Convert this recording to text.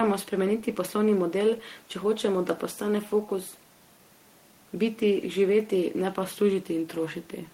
moramo spremeniti poslovni model, če hočemo, da postane fokus biti, živeti, ne pa služiti in trošiti.